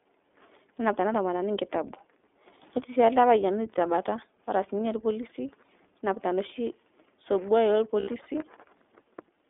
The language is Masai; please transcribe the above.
nenapita ana tomononii nkiti kitabu netii sii ale payan eti tabataa era sii ninye lpolisii nenapita noshi sobua elpolisi